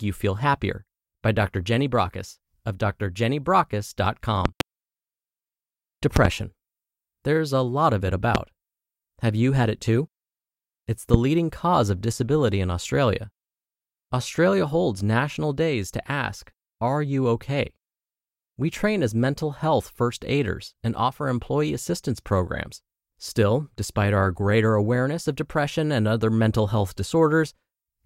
you feel happier? By Dr. Jenny Brockis of drjennybrockis.com. Depression. There's a lot of it about. Have you had it too? It's the leading cause of disability in Australia. Australia holds national days to ask, Are you okay? We train as mental health first aiders and offer employee assistance programs. Still, despite our greater awareness of depression and other mental health disorders,